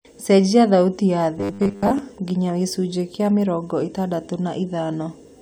cenjĩa thaũtĩ ya thibika nginya gĩcunji gĩa mĩrongo ĩtandatũ na ithano